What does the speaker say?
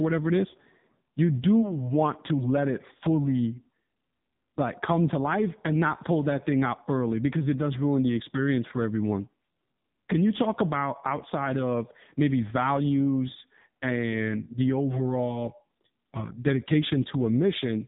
or whatever it is. You do want to let it fully like come to life and not pull that thing out early because it does ruin the experience for everyone. Can you talk about outside of maybe values and the overall uh, dedication to a mission?